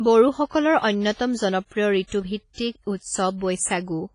বড়োসকলৰ অন্যতম জনপ্ৰিয় ঋতুভিত্তিক উৎসৱ বৈশাগু।